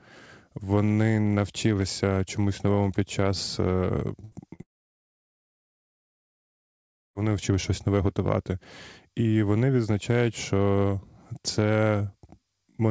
вони навчилися чомусь новому під час е, Вони вчили щось нове готувати. І вони відзначають, що це вони